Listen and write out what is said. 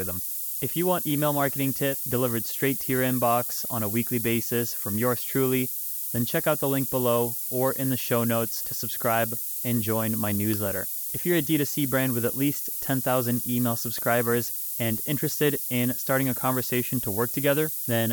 If you want email marketing tips delivered straight to your inbox on a weekly basis from yours truly, then check out the link below or in the show notes to subscribe and join my newsletter. If you're a D2C brand with at least 10,000 email subscribers, and interested in starting a conversation to work together, then